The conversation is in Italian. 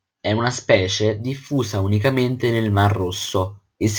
È una specie diffusa unicamente nel Mar Rosso e